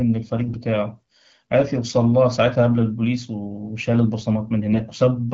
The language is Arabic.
من الفريق بتاعه عرف يوصل لها ساعتها قبل البوليس وشال البصمات من هناك وساب